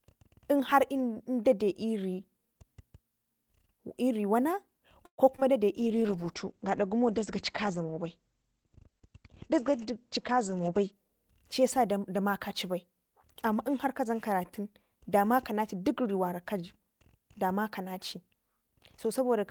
i'nhar indade iri iri wan ko kuma iri ributu dazkadu ci ka damo bai shi yasa da makadi bai amma inhar ka dlam kara tun damakanaci dik riwara kahin damakanaci so saboda